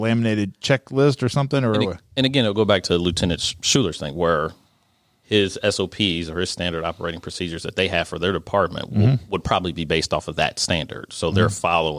laminated checklist or something or and, it, and again it'll go back to lieutenant schueler's thing where his SOPs or his standard operating procedures that they have for their department mm-hmm. would probably be based off of that standard. So mm-hmm. they're following